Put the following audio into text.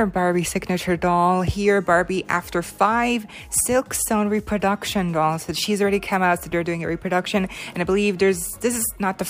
Barbie signature doll here, Barbie After Five Silkstone reproduction doll. So she's already come out, so they're doing a reproduction. And I believe there's, this is not the